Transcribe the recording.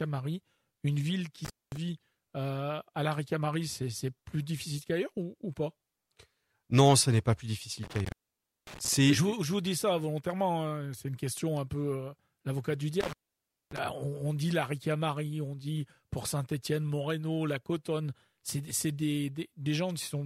une ville qui vit euh, à la C'est plus difficile qu'ailleurs ou, pas Non, ce n'est pas plus difficile Je vous, je dis ça volontairement. Hein. C'est une question un peu. Euh, l'avocat du diable. Là, on, dit la Ricamari, on dit pour Saint-Étienne, Moreno, la Cotonne. C'est des, des, des, gens qui sont